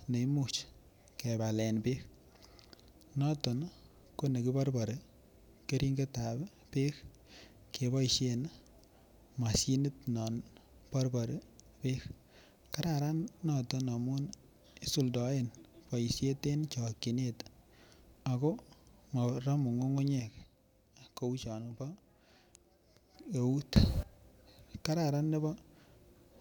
neimuch kobelen beek noton ko nekiborbori keringetab beek keboishen moshinit non borbori beek kararan noton amun isuldoen boishet en chikinet ako moromu ngungunyek kou Chon bo eut kararan nebo